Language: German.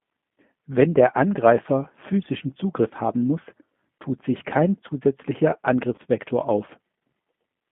Wenn der Angreifer physischen Zugriff haben muss, tut sich kein zusätzlicher Angriffsvektor auf.